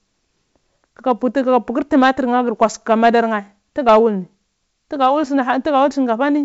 putur tomatur nheh agur kkwasu kaga madarna tuga wulni tuga wul shinkafani